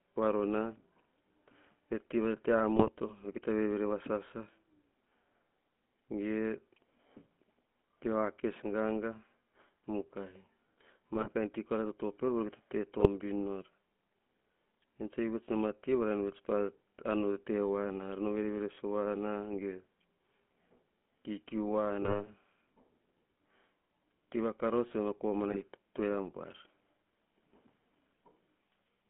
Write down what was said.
varona, ti va tete amoto, ki ta verevere va sasa, ge ti va pe vekes ganga. Mukai ma kain ti kora, toto pior ki ta tombin nor. Eyian tsi vets nom a ti, varan vets nom ti, ka vets nom ar no verevere wana, kikiu wana. Tiva kakaus ka baim ma komana ituei ambuar.